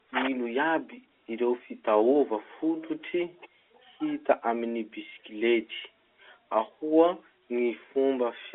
Ino iaby ireo fitaova fototsy hita amin'ny bisikilety? Ahoa ny fomba